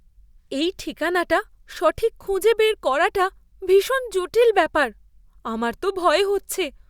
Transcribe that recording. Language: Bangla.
এই ঠিকানাটা সঠিক খুঁজে বের করাটা ভীষণ জটিল ব্যাপার। আমার তো ভয় হচ্ছে